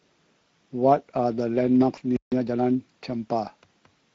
what are the landmarks near Jalan Chempah